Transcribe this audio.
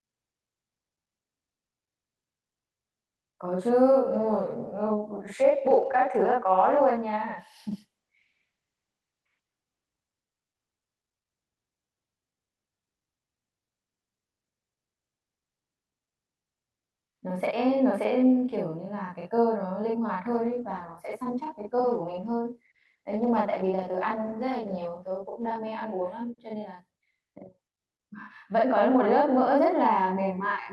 Có chứ, ừ, ừ, shape bụng các thứ là có luôn nha. Nó sẽ nó sẽ kiểu như là cái cơ nó linh hoạt hơn ấy và nó sẽ săn chắc cái cơ của mình hơn. Đấy, nhưng mà tại vì là tớ ăn rất là nhiều, tớ cũng đam mê ăn uống lắm cho nên là vẫn có một lớp mỡ rất là mềm mại